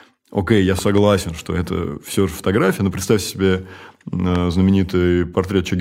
Окей, я согласен, что это все же фотография, но представь себе э, знаменитый портрет Че